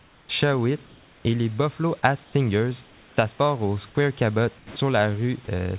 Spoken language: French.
Shawit, et les Buffalo Hat Singers. Ça se part au Square Cabot sur la rue euh,